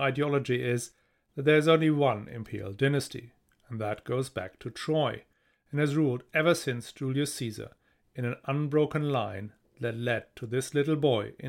ideology is that there is only one imperial dynasty, and that goes back to Troy, and has ruled ever since Julius Caesar in an unbroken line that led to this little boy in